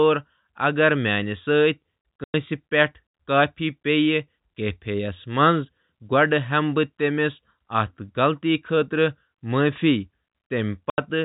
کٔرِو زِ بہٕ چھُس غلطی سان أکِس کیفَس منٛز کٲنٛسہِ پٮ۪ٹھ کافی تراوان۔ بہٕ چھُس/چھَس اعتمادٕ سۭتۍ معذرت کران،